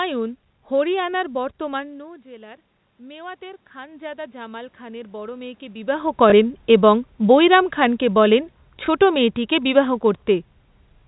হুমায়ুন হরিয়ানার বর্তমান নূহ জেলার মেওয়াতের খানজাদা জামাল খানের বড় মেয়েকে বিবাহ করেন এবং বৈরাম খানকে বলেন ছোট মেয়েটিকে বিবাহ করতে।